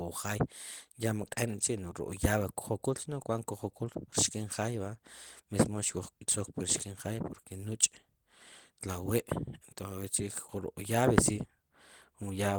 wu jay mq'enk'chi nu' ruk' wu llave kojokul si no kuant kojokul porxin jay verda mesmo xkuk'isok por xk'in jay verdad porke nuch' tlawi entonses ruk' llave si o